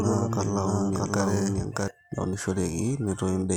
olameyu naa kelauni enkare naunishoreki netoyu